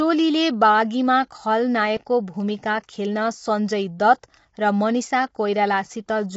पन्चोलीले बागीमा खलनायकको भूमिका खेल्न सञ्जय दत्त र मनिषा कोइरालासित